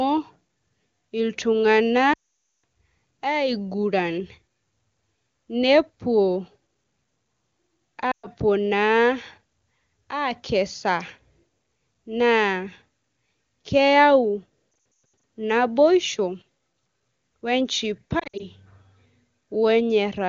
iltunganak , nepuo apuo anaa akesa naa keyau naboisho , wenchipai, wenyorata.